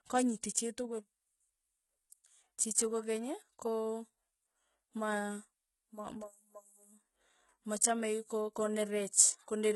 konyiti chitukul, chichi kokeny ii ko ma ma- ma- ma- ma machamei ko- konerech